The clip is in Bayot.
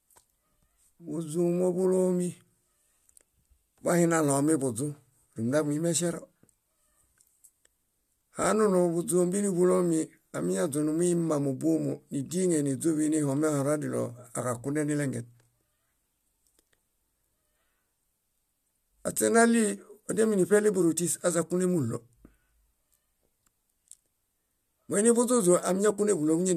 . Buźũ móḃulomi, boahinaɭomi buźũ húmunda muimeŝero, hanunu buźũ ómbinilomi amiñaźũ numuimma móbomo, nídieŋen iźuḃinihomehõr ediɭoaġakunenilengen. Aśe naɭii odiaminiṗaniɭe bórotis aźakune múɭuo. Moinibuźũźũ amiñakune múɭuo buñadia